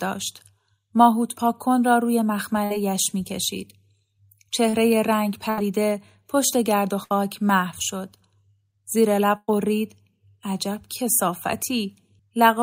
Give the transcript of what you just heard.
برداشت. ماهوت پاکن را روی مخمل یش می کشید. چهره رنگ پریده پشت گرد و خاک محو شد. زیر لب قرید عجب کسافتی لقا